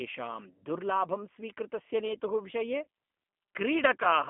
तेषां दुर्लाभं स्वीकृतस्य नेतुः विषये क्रीडकाः